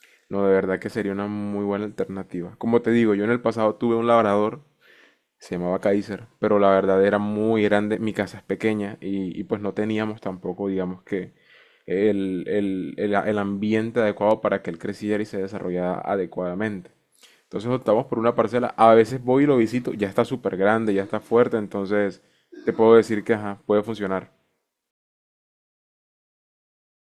No, de verdad que sería una muy buena alternativa. Como te digo, yo en el pasado tuve un labrador Se llamaba Kaiser, pero la verdad era muy grande, mi casa es pequeña y, y pues no teníamos tampoco, digamos que, el, el- el a- el ambiente adecuado para que él creciera y se desarrollara adecuadamente. Entonces optamos por una parcela, a veces voy y lo visito, ya está súper grande, ya está fuerte, entonces te puedo decir que ajá, puede funcionar.